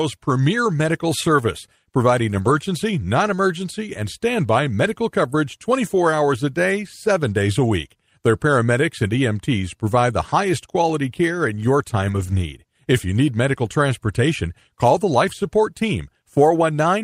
premier medical service, providing emergency, non emergency, and standby medical coverage 24 hours a day, seven days a week. Their paramedics and EMTs provide the highest quality care in your time of need. If you need medical transportation, call the Life Support Team 419